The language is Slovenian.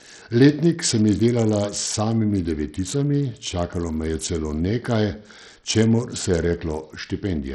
Letnik sem izdelala s samimi deveticami, čakalo me je celo nekaj, čemur se je reklo štipendija.